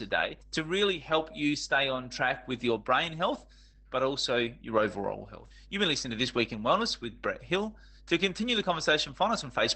a day to really help you stay on track with your brain health, but also your overall health. You've been listening to This Week in Wellness with Brett Hill. To continue the conversation, find us on Facebook